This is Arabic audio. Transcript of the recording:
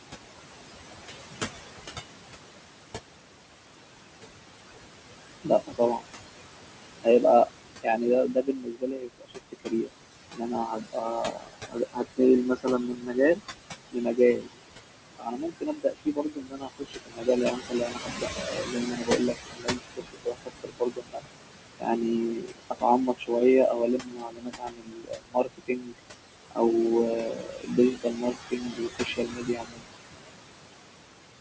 لا طبعا هيبقى يعني ده ده بالنسبة لي هيبقى شيفت كارير ان انا هبقى هتنقل مثلا من مجال لمجال انا ممكن ابدا فيه برضو ان انا اخش في المجال يعني مثلا لو انا هبدا آه، زي ما انا بقول لك اونلاين ستور كنت بفكر برضو ان انا يعني اتعمق شوية او الم معلومات عن ال- الماركتينج او آه، الديجيتال ماركتينج والسوشيال ميديا